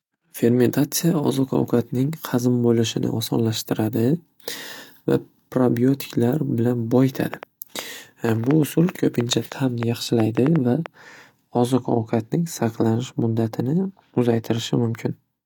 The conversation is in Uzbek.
Oziq ovqatning hazm bo'lishini osonlashtiradi va probiyotiklar bilan boyitadi. Bu usul ko'pincha ta'mni yaxshilaydi va oziq ovqatning saqlanish muddatini uzaytirishi mumkin.